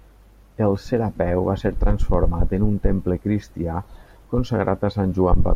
El Serapeu va ser transformat en un temple cristià, consagrat a Sant Joan